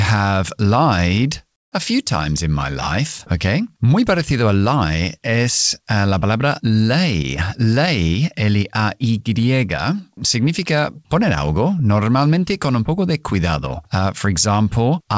have lied a few times in my life, okay? Muy parecido a lie es eh, la palabra ley. Ley, L-A-Y, significa poner algo, normalmente con un poco de cuidado. Uh, for example,